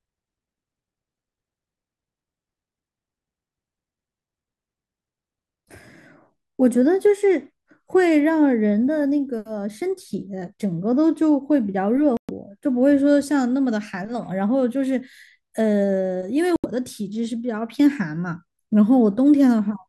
我觉得就是会让人的那个身体整个都就会比较热乎，就不会说像那么的寒冷。然后就是，呃，因为我的体质是比较偏寒嘛，然后我冬天的话，